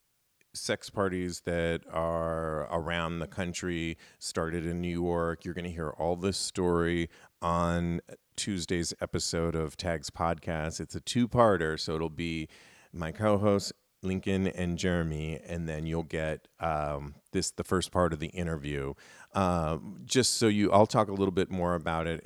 sex parties that are around the country, started in New York. You're going to hear all this story on Tuesday's episode of Tags Podcast. It's a two parter, so it'll be my co host Lincoln and Jeremy, and then you'll get um, this the first part of the interview. Uh, just so you, I'll talk a little bit more about it